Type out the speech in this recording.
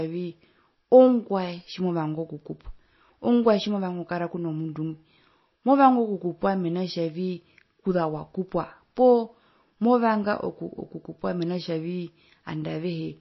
ongwae tjimovanga okukupwa ongwae tjimovanga okukara kweno mundu ngwi movanga okukupwa mena kutjavii kuza wakupwa poo movanga oku okukupwa mena kutjavii ovandu avehe